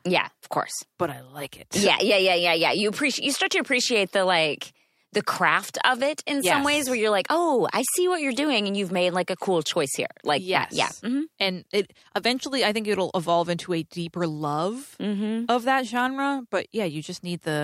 Yeah, of course. But I like it. Yeah, yeah, yeah, yeah, yeah. You appreciate you start to appreciate the like the craft of it in yes. some ways where you're like, oh, I see what you're doing and you've made like a cool choice here. Like, yes. That, yeah. Mm-hmm. And it eventually, I think it'll evolve into a deeper love mm-hmm. of that genre. But yeah, you just need the,